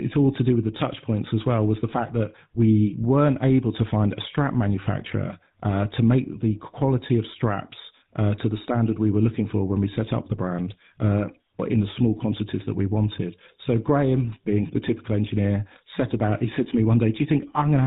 it's all to do with the touch points as well. Was the fact that we weren't able to find a strap manufacturer uh, to make the quality of straps uh, to the standard we were looking for when we set up the brand. Uh, or in the small quantities that we wanted. So Graham, being the typical engineer, set about. He said to me one day, "Do you think I'm going to